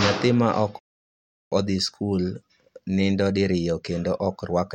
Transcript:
.nyathi ma ok dhi skul nindo diriyo kendo ok rwakne